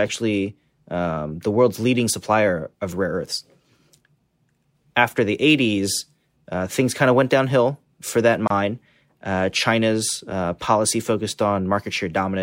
actually um, the world's leading supplier of rare earths. After the 80s, uh, things kind of went downhill for that mine. Uh, China's uh, policy focused on market share dominance